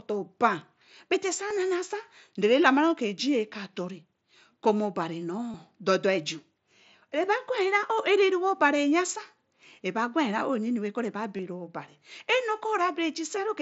utor ba buty sa nasasa do-re lama kɔ̄ ɛji ka doru kɔ mey obari-nor dordor ɛju reba gore-oh ɛra we obarii yasa re gore oh nene we kɔ̄ reba bera obari ɛnuko arabe jesi